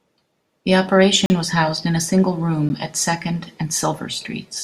The operation was housed in a single room at Second and Silver streets.